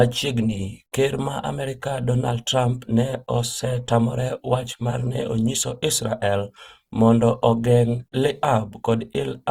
Machiegni ker ma Amerka Dornard Trump ne osetamre wach mar ne onyiso Israel mondo ogeng' Tlaib kod Ilah